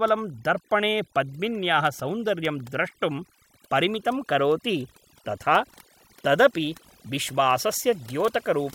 दर्पणे पद्मिन्याः सौन्दर्यं द्रष्टुं परिमितं करोति तथा तदपि विश्वासस्य द्योतकरूपेण